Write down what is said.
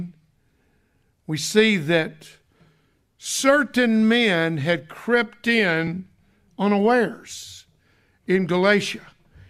we see that certain men had crept in unawares in Galatia